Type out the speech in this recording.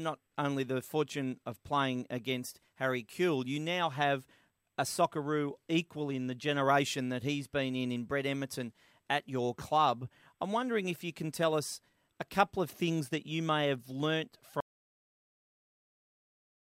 not only the fortune of playing against Harry Kewell, you now have a Socceroo equal in the generation that he's been in, in Brett Emerton at your club. I'm wondering if you can tell us a couple of things that you may have learnt from